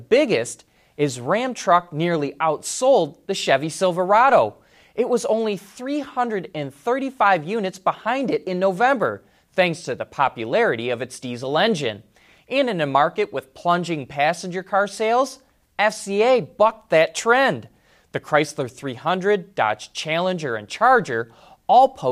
biggest is Ram Truck nearly outsold the Chevy Silverado it was only 335 units behind it in November, thanks to the popularity of its diesel engine. And in a market with plunging passenger car sales, FCA bucked that trend. The Chrysler 300, Dodge Challenger, and Charger all